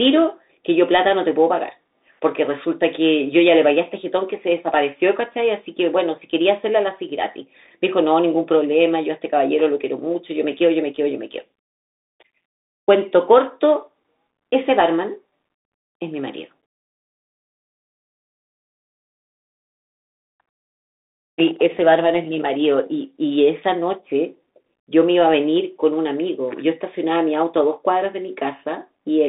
tiro que yo plata no te puedo pagar. Porque resulta que yo ya le pagué a este jetón que se desapareció, ¿cachai? Así que, bueno, si quería hacerla, la hacía gratis. Me dijo, no, ningún problema, yo a este caballero lo quiero mucho, yo me quedo, yo me quedo, yo me quedo. Cuento corto, ese barman es mi marido. Sí, ese bárbaro es mi marido. Y, y esa noche yo me iba a venir con un amigo. Yo estacionaba mi auto a dos cuadras de mi casa y,